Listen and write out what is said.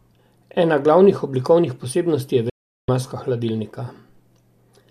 Ena glavnih oblikovnih posebnosti je maska hladilnika.